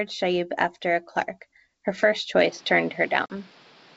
Scheib after Clark, her first choice, turned her down.